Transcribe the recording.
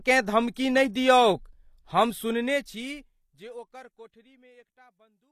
धमकी नहि दिऔक। हम सुनने छी जे ओकर कोठरी मे एकटा बन्दूक